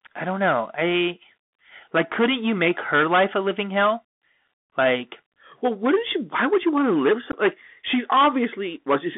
I don't know. I, like, couldn't you make her life a living hell? Like, well, wouldn't you? Why would you want to live so? Like, she's obviously well, she's